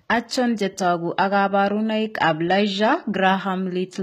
Achon chetogu ak kaborunoik ab Lassuer Graham Little